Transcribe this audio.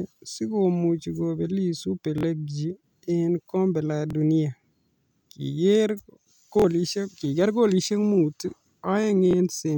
si komuchi kobelis Ubelgiji eng Kombe la Dunia ? kiker kolisiek muut, oeng eng